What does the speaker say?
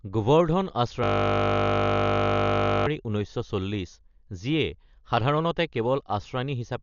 গোৱাৰ্দ্ধন আসৰানী জানুৱাৰী, ১৯৪০), যিয়ে সাধাৰণতে কেৱল আসৰানী হিচাপে